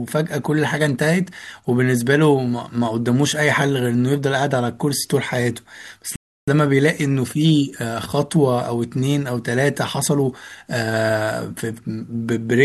كل حاجة انتهت وبالنسبة له ما ما قدموش أي حل غير إنه يفضل قاعد على الكرسي طول حياته بس لما بيلاقي إنه في آه، خطوة أو اتنين أو تلاتة حصلوا آه، في- ب-